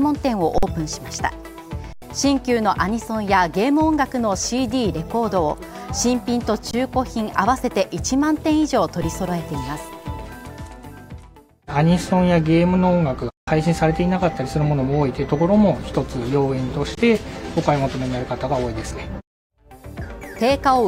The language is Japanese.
門店をオープンしました新旧のアニソンやゲーム音楽の CD レコードを新品と中古品合わせて1万点以上取り揃えていますアニソンやゲームの音楽が配信されていなかったりするものも多いというところも一つ要因としてお買い求めになる方が多いですね定価を